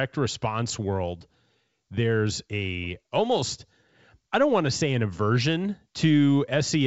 response world, there's a almost I don't want to say an aversion to